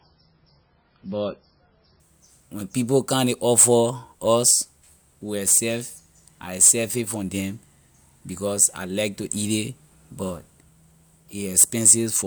but when people come ley offer us we accept I accept it from them because I like to eat ley but a expensive for